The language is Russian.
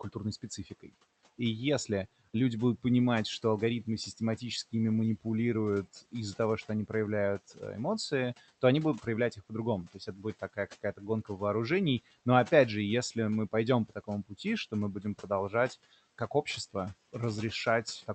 культурной спецификой. И если люди будут понимать, что алгоритмы систематически ими манипулируют из-за того, что они проявляют э, эмоции, то они будут проявлять их по-другому. То есть это будет такая какая-то гонка вооружений. Но опять же, если мы пойдем по такому пути, что мы будем продолжать как общество разрешать